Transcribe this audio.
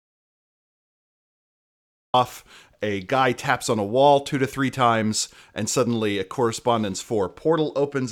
off a guy taps on a wall two to three times, and suddenly a Correspondence 4 portal opens